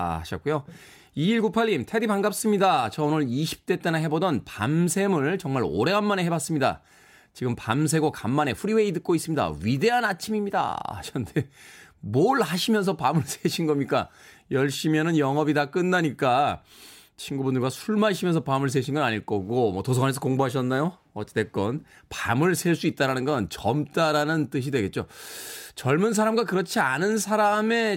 하셨고요. 2198 님, 테디 반갑습니다. 저 오늘 20대 때나 해보던 밤샘을 정말 오래간만에 해봤습니다. 지금 밤새고 간만에 프리웨이 듣고 있습니다. 위대한 아침입니다. 하셨는데, 뭘 하시면서 밤을 새신 겁니까? 열심히 하면 영업이 다 끝나니까 친구분들과 술 마시면서 밤을 새신 건 아닐 거고 뭐 도서관에서 공부하셨나요? 어찌됐건 밤을 셀 수 있다라는 건 젊다라는 뜻이 되겠죠. 젊은 사람과 그렇지 않은 사람의